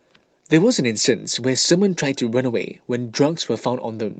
there was an instance where someone tried to run away when drugs were found on them